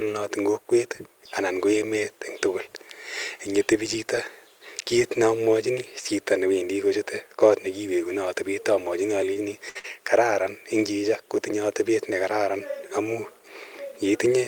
nyalunot eng' kokwet anan ko emet eng' tugul ang' ye tepi chito. Kiit ne amwachini chito age tugul ne wendi ko chute kot ne kiwekune atepet amwachini alechini kararan eng' chito kotinye atepet ne kararan amu ye itinye